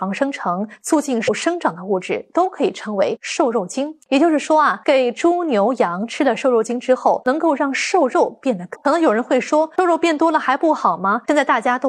肪生成、促进瘦生长的物质都可以称为瘦肉精。也就是说啊，给猪牛羊吃了瘦肉精之后，能够让瘦肉变得更可能有人会说，瘦肉变多了还不好吗？现在大家都